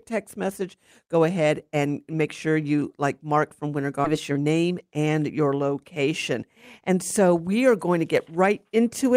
text message, go ahead and make sure you, like Mark from Winter Garden, give us your name and your location. And so we are going to get right into